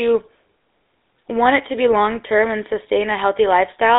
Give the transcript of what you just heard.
you want it to be long term and sustain a healthy lifestyle